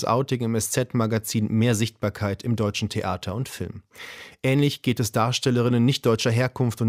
Outing im SZ-Magazin mehr Sichtbarkeit im deutschen Theater und Film. Ähnlich geht es Darstellerinnen nicht deutscher Herkunft und